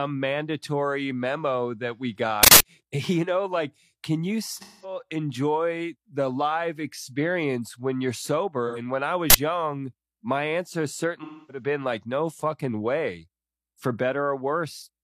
mandatory memo that we got. You know, like, can you still enjoy the live experience when you're sober? And when I was young, my answer certainly been like, no fucking way. For better or worse,